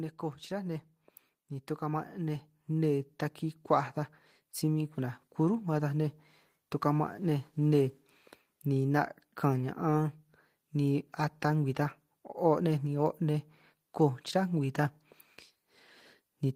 nej koj chiráj nej ni tuka'man' nej nne taki ku'huaj ta, si min ku'naj kurúj ataj nej tuku'man' nej nne ni 'na' kaan ña'an ni ata ngwii ta o' nej ni o' nej koj chiráj ngwii ta, ni